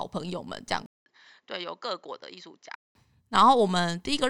朋友们这样子。对，有各国的艺术家。然后我们第一个